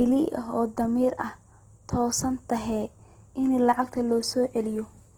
kaliya ee damiir ahaan toosan tahay in lacagta la soo celiyo.